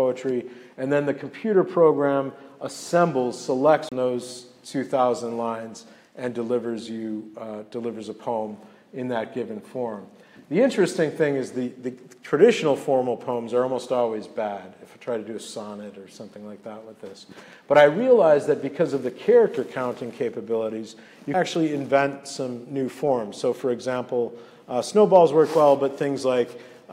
poetry. And then the computer program assembles, selects those 2,000 lines, and delivers you, uh, delivers a poem in that given form. The interesting thing is the, the traditional formal poems are almost always bad if I try to do a sonnet or something like that with this. But I realized that because of the character counting capabilities, you actually invent some new forms. So, for example, uh, snowballs work well, but things like